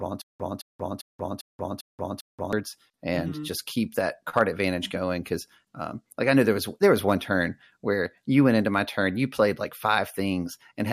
cards and mm-hmm. just keep that card advantage going. Cause um, like I knew there was there was one turn where you went into my turn, you played like five things and